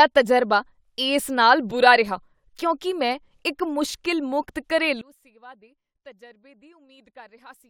ਤਜ਼ਰਬਾ ਇਸ ਨਾਲ ਬੁਰਾ ਰਿਹਾ ਕਿਉਂਕਿ ਮੈਂ ਇੱਕ ਮੁਸ਼ਕਲ ਮੁਕਤ ਘਰੇਲੂ ਸੇਵਾ ਦੇ ਤਜ਼ਰਬੇ ਦੀ ਉਮੀਦ ਕਰ ਰਿਹਾ ਸੀ